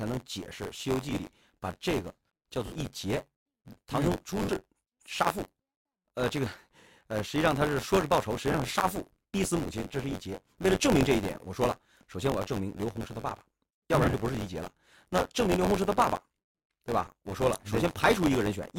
能解释《西游记》里把这个叫做一劫。唐僧出世，杀父，呃，这个，呃，实际上他是说是报仇，实际上是杀父，逼死母亲，这是一劫。为了证明这一点，我说了，首先我要证明刘宏是他爸爸。要不然就不是一劫了。那证明刘洪是他爸爸，对吧？我说了，首先排除一个人选，